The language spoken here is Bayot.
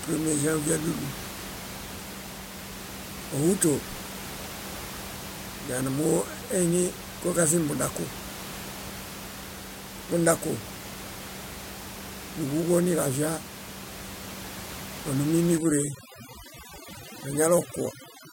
prémie ĵãvie álulum. Óhuto, nanumueinikoġazimbundaku. Bundaku níġuġo niġavia oɭumuimi búree. Mañalokuo,